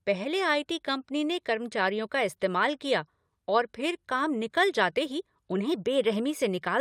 पहले IT. Company ने कर्मचारियों का इस्तेमाल किया और फिर काम निकल जाते ही उन्हें बेरहमी से निकाल